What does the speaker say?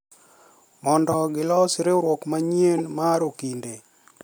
Mondo gilos riwruok manyien mar okinde